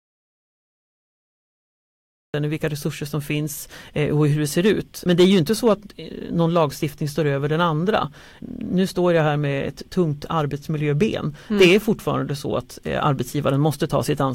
vilka resurser som finns eh, och hur det ser ut. Men det är ju inte så att eh, någon lagstiftning står över den andra. Nu står jag här med ett tungt arbetsmiljöben. Mm. Det är fortfarande så att eh, arbetsgivaren måste ta sitt